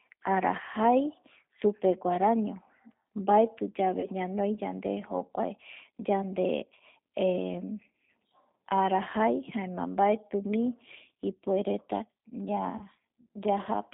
ara jai supew guaraño baeti yabe ñanoi jokuae yande eh arajai jaema baeti mii ipuereta yaja